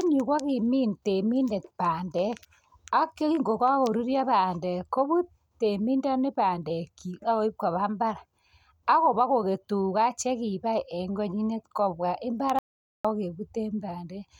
yu ko kimin temindet pandek. Ak kingokakorurya pandek koput temindani pandekchik ak koip kopa mbara. Ak kopa koket tuga che kipai en koinyinet kopwa mbarani kakeputen pandet